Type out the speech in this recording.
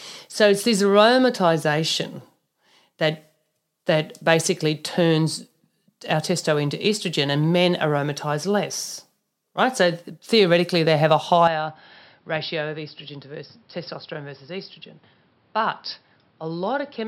So it's this aromatization that that basically turns our testo into estrogen, and men aromatize less, right? So theoretically, they have a higher ratio of estrogen to versus, testosterone versus estrogen, but a lot of